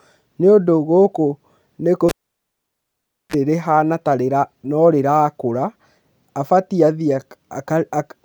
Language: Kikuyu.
nĩ ũndũ gũkũ nĩ rĩhana ta no rĩrakũra abatiĩ athiĩ